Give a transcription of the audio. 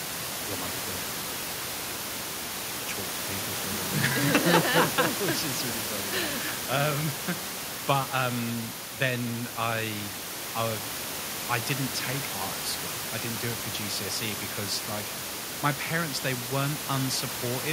what am I going to do? Like, talk to people for a living, which is really funny. Now. Um, But um, then I, I, I didn't take art at school. I didn't do it for GCSE because like my parents they weren't unsupportive,